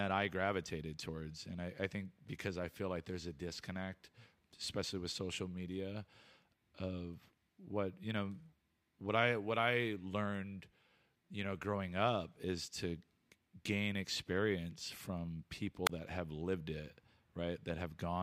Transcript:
that I gravitated towards. And I, I think because I feel like there's a disconnect, especially with social media, of what you know what I what I learned you know growing up is to gain experience from people that have lived it right that have gone